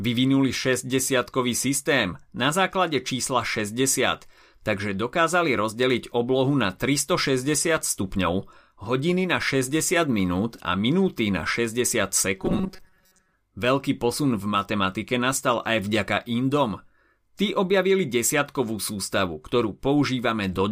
Vyvinuli 60-kový systém na základe čísla 60, takže dokázali rozdeliť oblohu na 360 stupňov, hodiny na 60 minút a minúty na 60 sekúnd. Veľký posun v matematike nastal aj vďaka Indom – Tí objavili desiatkovú sústavu, ktorú používame